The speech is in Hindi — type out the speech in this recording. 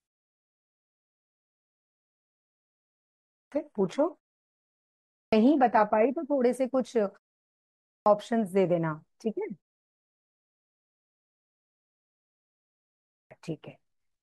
फिर पूछो नहीं बता पाई तो थोड़े से कुछ क्लूज ऑप्शंस दे देना ठीक है है ठीक है